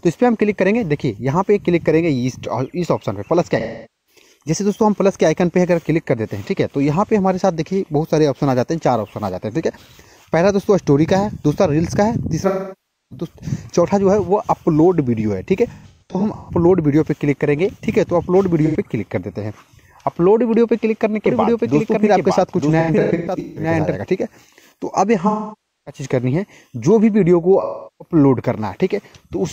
तो इस पर हम क्लिक करेंगे देखिए यहाँ पे क्लिक करेंगे इस इस ऑप्शन पे प्लस के जैसे दोस्तों हम प्लस के आइकन पे अगर क्लिक कर देते हैं ठीक है तो यहाँ पर हमारे साथ देखिए बहुत सारे ऑप्शन आ जाते हैं चार ऑप्शन आ जाते हैं ठीक है पहला दोस्तों स्टोरी का है दूसरा रील्स का है तीसरा चौथा जो है वो अपलोड वीडियो है ठीक है तो हम अपलोड वीडियो पे क्लिक करेंगे ठीक है तो अपलोड वीडियो पे क्लिक कर देते हैं अपलोड वीडियो पे क्लिक करने के बाद दोस्तों फिर आपके साथ कुछ नया इंटरफेस इस तरीके से आ जाएगा ठीक है तो अब यहाँ चीज़ करनी है जो भी वीडियो को अपलोड करना है ठीक है तो उस